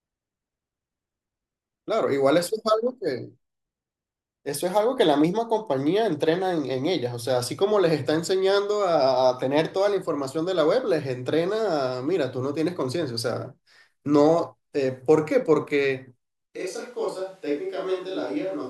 Claro, igual eso es algo Eso es algo que la misma compañía entrena en, en ellas. O sea, así como les está enseñando a, a tener toda la información de la web, les entrena a, mira, tú no tienes conciencia. O sea, no. eh, ¿por qué? Porque esas cosas, técnicamente, la IA no